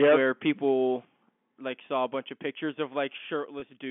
yep. where people like saw a bunch of pictures of like shirtless dudes